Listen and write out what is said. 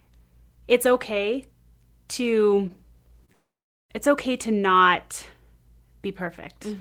it's okay to it's okay to not be perfect. Mm-hmm.